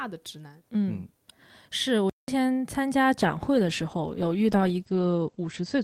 的直男。嗯，是我前参加展会的时候有遇到一个五十岁